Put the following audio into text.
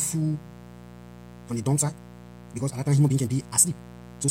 food from ley dump site because at that time human being can be at sleep so some